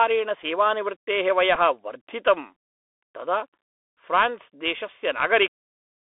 सेवानिवृत्तेः वयः वर्धितं तदा फ़्रान्स् देशस्य नागरिकाः